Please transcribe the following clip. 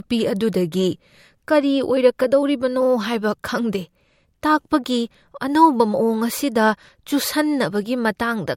ꯅꯨꯄꯤ ꯑꯗꯨꯗꯒꯤ ꯀꯔꯤ ꯑꯣꯏꯔꯛꯀꯗꯧꯔꯤꯕꯅꯣ ꯍꯥꯏꯕ ꯈꯪꯗꯦ꯫ ꯇꯥꯛꯄꯒꯤ ꯑꯅꯧꯕ ꯃꯑꯣꯡ ꯑꯁꯤꯗ ꯆꯨꯁꯟꯅꯕꯒꯤ ꯃꯇꯥꯡꯗ